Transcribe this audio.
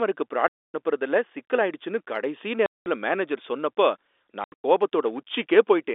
புராடக்ட்ட அனுப்புறதுல சிக்கலாயிடுசினு கடைசி நேரத்தில மேனேஜர் சொன்னப்போ நான் கோபத்தோட உச்சிக்கே போய்ட்டேன்.